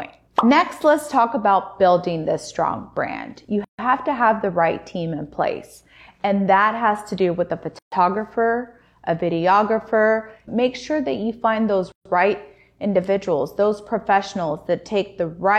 Next, let's talk about building this strong brand. You have to have the right team in place. And that has to do with the photographer, a videographer. Make sure that you find those right individuals, those professionals that take the right